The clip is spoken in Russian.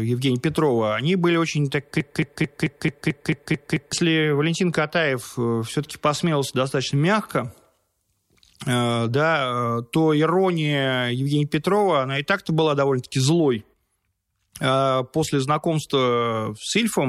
Евгения Петрова, они были очень так Если Валентин Катаев э, все-таки посмелся достаточно мягко Э, да, э, то ирония Евгения Петрова, она и так-то была довольно-таки злой. Э, после знакомства с Ильфом,